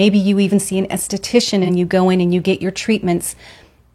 Maybe you even see an esthetician and you go in and you get your treatments